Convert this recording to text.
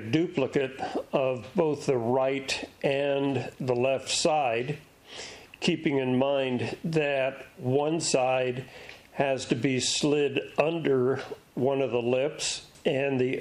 duplicate of both the right and the left side, keeping in mind that one side has to be slid under one of the lips and the